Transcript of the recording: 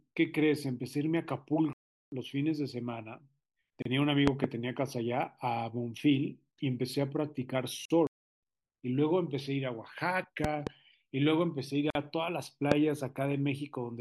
¿qué crees? Empecé a irme a Acapulco los fines de semana. Tenía un amigo que tenía casa allá, a Bonfil, y empecé a practicar surf. Y luego empecé a ir a Oaxaca, y luego empecé a ir a todas las playas acá de México donde